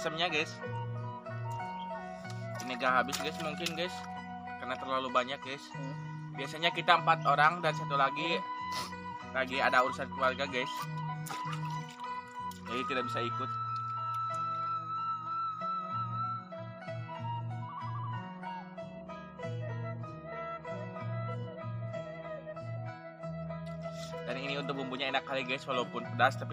asamnya guys ini gak habis guys mungkin guys karena terlalu banyak guys biasanya kita empat orang dan satu lagi lagi ada urusan keluarga guys jadi tidak bisa ikut enak kali guys walaupun pedas tapi